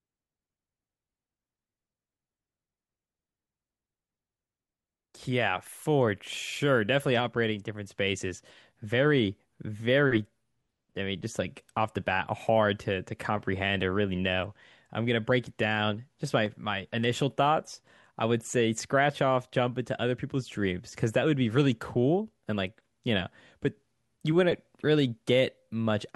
Yeah, for sure. Definitely operating different spaces. Very, very, I mean, just like off the bat, hard to to comprehend or really know. I'm gonna break it down. Just my my initial thoughts. I would say scratch off, jump into other people's dreams, because that would be really cool and like, you know, but you wouldn't really get much